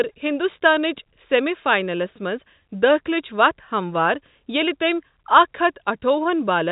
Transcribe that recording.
ہندوستانٕچ سیمہٕ فاینلس منٛز داخلٕچ وتھ ہموار ییٚلہ تٔمۍ اکھ ہتھ اٹھووہن بالن